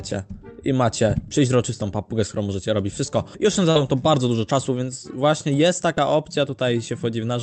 i macie przeźroczystą papugę, z którą możecie robić wszystko. I oszczędza wam to bardzo dużo czasu, więc właśnie jest taka opcja, tutaj się wchodzi w